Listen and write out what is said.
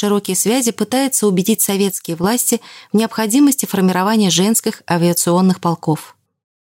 широкие связи, пытается убедить советские власти в необходимости формирования женских авиационных полков.